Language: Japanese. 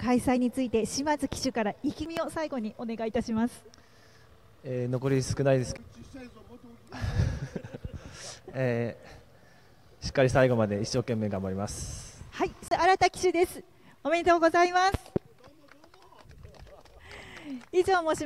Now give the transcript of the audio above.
開催について島津騎手から意気みを最後にお願いいたします、えー、残り少ないですけえー、しっかり最後まで一生懸命頑張りますはい新騎手ですおめでとうございます以上もし